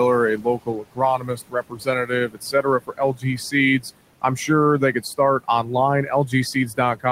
a local agronomist representative, etc. for LG Seeds. I'm sure they could start online, lgseeds.com.